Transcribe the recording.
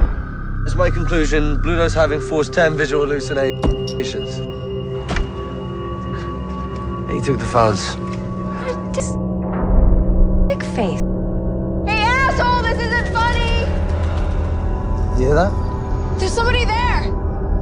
That's my conclusion. Bluto's having forced 10 visual hallucinations. He took the fuzz. What a dick face. You hear that? There's somebody there!